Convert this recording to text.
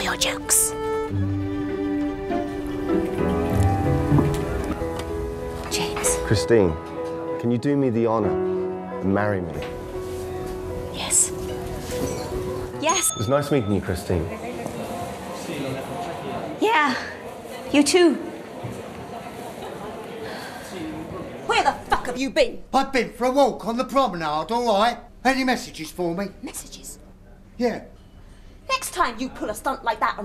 your jokes. James. Christine, can you do me the honor and marry me? Yes. Yes. It was nice meeting you, Christine. Yeah, you too. Where the have you been? I've been for a walk on the promenade, all right. Any messages for me? Messages? Yeah. Next time you pull a stunt like that